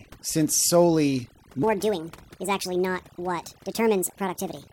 Since solely more doing is actually not what determines productivity,